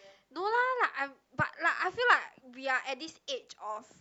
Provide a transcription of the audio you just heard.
no lah like I'm but like I feel like we are at this age of